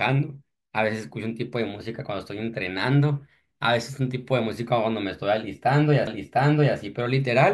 manejando, a veces escucho un tipo de música cuando estoy entrenando, a veces un tipo de música cuando me estoy alistando y así, pero literal,